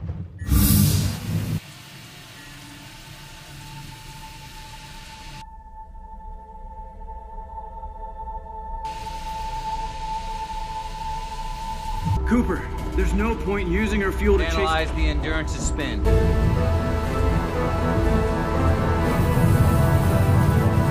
Cooper, there's no point using her fuel to Analyze chase... Analyze the endurance spin.